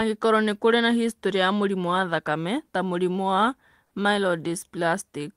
Angĩkorũo nĩ kũrĩ na historĩ ya mũrimũ wa thakame ta mũrimũ wa myelodysplastic.